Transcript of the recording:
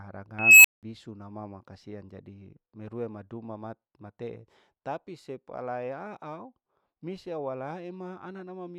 ragang nibisu naumama kasiang jadi mirue mama mat matee tapi sepalaya au misie wala ema ana nama